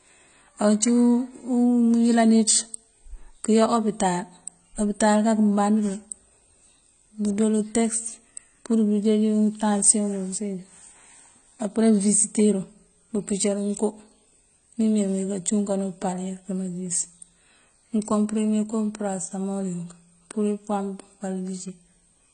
Ocí uyёlaniţ ko kёya opital. Opital kak umbandёrёl budolu tesёt pur bunjeejύ ntáasiyoŋ acíwum. apёre busísёtírύ, bupicáru buko bii meebi kancύkáanύ paludisёm mёёnkoopёrime: parasetamol,